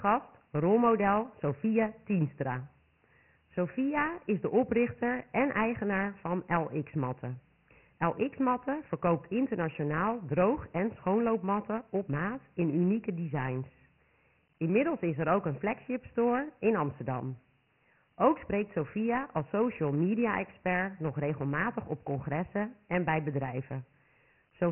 gast rolmodel Sophia Tienstra. Sophia is de oprichter en eigenaar van LX Matten. LX Matten verkoopt internationaal droog- en schoonloopmatten op maat in unieke designs. Inmiddels is er ook een flagship store in Amsterdam. Ook spreekt Sophia als social media expert nog regelmatig op congressen en bij bedrijven.